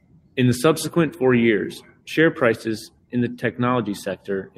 In the subsequent four years, share prices in the technology sector